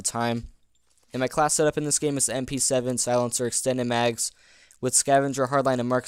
time. And my class setup in this game is the MP7, silencer, extended mags, with scavenger, hardline, and